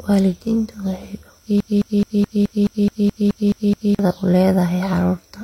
Waalidiintu waxay ogyihiin u leedahay carruurta.